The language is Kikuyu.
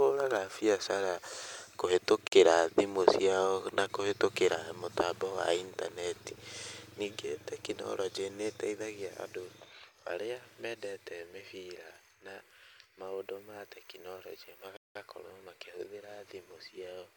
nĩmahũraga biacara kũhĩtũkĩra thimũ ciao na kũhĩtũkĩra mũtambo wa intaneti. Ningĩ tekinoronjĩ nĩĩteithagia andũ arĩa mendete mĩbira na maũndũ matekinoronjĩ magakorwo makĩhũthĩra thimũ ciao